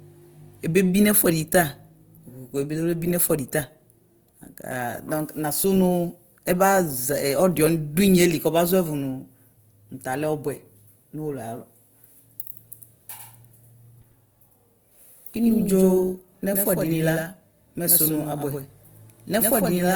ɛbebi nɛfuɛdita, ɛdʋ inyezɛli ɛbebi nɛfuɛdita, nɛfuɛdita nasʋ nʋ ɛbazɛ ɔdi ɔnido inyeli kɔnazɔ ɛvʋ nʋ ʋtalɛ ɔbʋɛ nʋ ʋwolowʋ ayalɔ. Inudzo nʋ ɛfuɛdini la mɛsʋ nʋ abʋɛ nɛfu ɛdini la